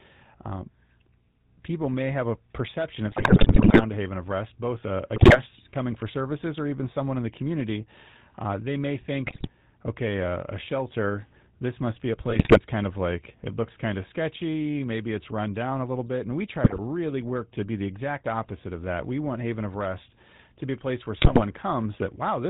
Um, people may have a perception, if they haven't been down to Haven of Rest, both a, a guest coming for services or even someone in the community, uh, they may think, okay, a shelter this must be a place that's kind of like it looks kind of sketchy maybe it's run down a little bit and we try to really work to be the exact opposite of that we want haven of rest to be a place where someone comes that wow this